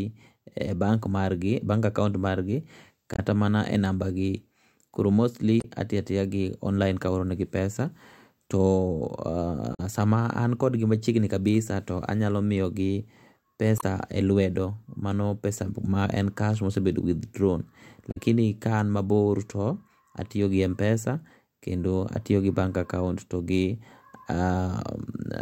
e bank akaont margi kata mana e nambagi. Koro mostly atiyoatiya gi online kaoronegi pesa, to sama an kodgi machiegni kabisa, to anyalo miyogi pesa e lwedo mano pesa ma en kash mosebedo withdrawn. Lakini ka an mabor to atiyo gi mpesa, kendo atiyo gi bank akaont to gi